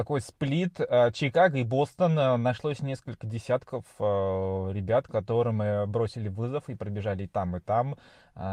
такой сплит э, Чикаго и Бостон. Э, нашлось несколько десятков ребят, которым бросили вызов и пробежали и там, и там.